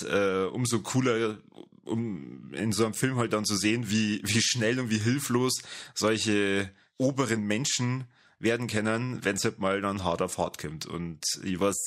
äh, umso cooler, um in so einem Film halt dann zu sehen, wie, wie schnell und wie hilflos solche oberen Menschen werden können, wenn es halt mal dann hart auf hart kommt. Und ich war sehr